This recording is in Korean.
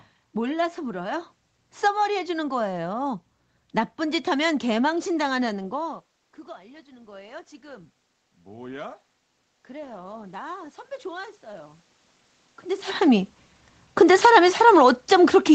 몰라서 물어요? 써머리 해주는 거예요. 나쁜 짓 하면 개망신 당하는 거 그거 알려주는 거예요 지금. 뭐야? 그래요. 나 선배 좋아했어요. 근데 사람이 근데 사람이 사람을 어쩜 그렇게